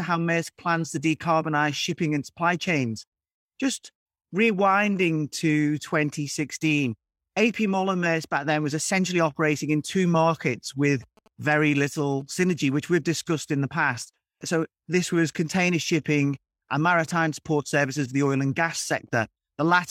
how Maersk plans to decarbonise shipping and supply chains. Just rewinding to 2016, AP and maersk back then was essentially operating in two markets with very little synergy, which we've discussed in the past. So this was container shipping and maritime support services, the oil and gas sector. The latter,